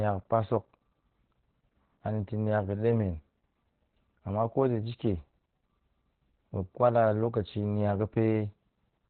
niak pas hok a niak ga̱ ɗemen, a ma ko da shike ma̱p kwal a lokaci niak ga̱pe